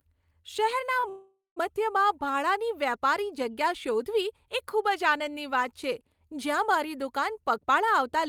શહેરના મધ્યમાં ભાડાની વ્યાપારી જગ્યા શોધવી એ ખૂબ જ આનંદની વાત છે, જ્યાં મારી દુકાન પગપાળા આવતા